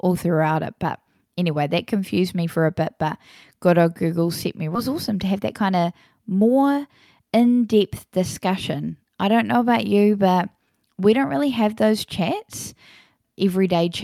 all throughout it? But anyway, that confused me for a bit, but God, I Google set me was awesome to have that kind of more in depth discussion. I don't know about you, but we don't really have those chats, everyday